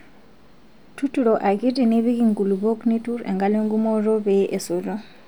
Tuturo akiti nipik enkulupuok nituru enkalo engumoto pee esoto